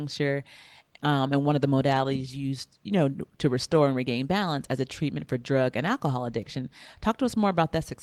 um, and one of the modalities used, you know, to restore and regain balance as a treatment for drug and alcohol addiction. Talk to us more about this